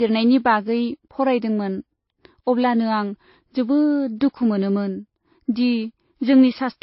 नायबिजिरनायनि बागै फरायदोंमोन अब्लानो आं जोबोद दुखु मोनोमोन दि जोंनि